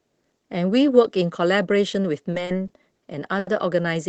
and we work in collaboration with men and other organisations